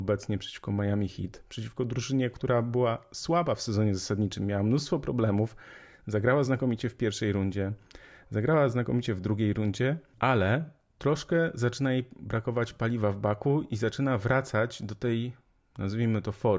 obecnie przeciwko Miami Heat, przeciwko drużynie, która była słaba w sezonie zasadniczym, miała mnóstwo problemów, zagrała znakomicie w pierwszej rundzie, zagrała znakomicie w drugiej rundzie, ale troszkę zaczyna jej brakować paliwa w baku i zaczyna wracać do tej, nazwijmy to,